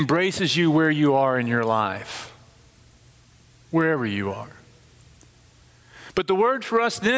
embraces you where you are in your life, wherever you are. But the word for us then